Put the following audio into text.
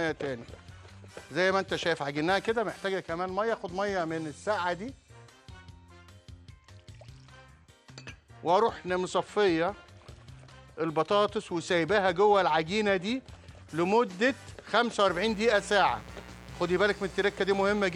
تاني زي ما انت شايف عجنها كده محتاجه كمان ميه خد ميه من الساقعه دي واروح مصفيه البطاطس وسايباها جوه العجينه دي لمده 45 دقيقه ساعه خدي بالك من التركه دي مهمه